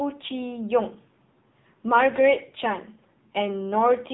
Chee Yong Margaret Chan and Norothy